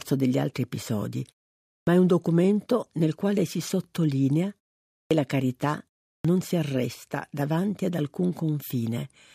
degli altri episodi ma è un documento nel quale si sottolinea che la carità non si arresta davanti ad alcun confine,